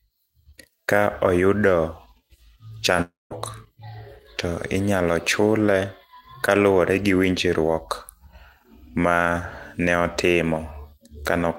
Ka oyudo chandruok to inyalo chule kaluwore gi winjruok ma ne otimo ka ne